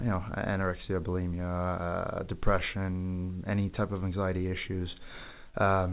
you know, anorexia, bulimia, uh, depression, any type of anxiety issues. Um,